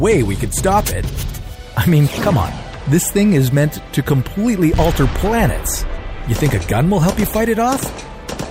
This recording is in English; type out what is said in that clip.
way we could stop it. I mean, come on, this thing is meant to completely alter planets. You think a gun will help you fight it off?